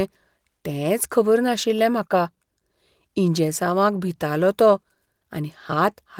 तेंच खबर नाशिल्लें म्हाका. इंजेसांवांक भितालो तो आनी हात